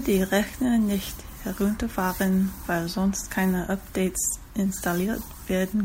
die Rechner nicht herunterfahren, weil sonst keine Updates installiert werden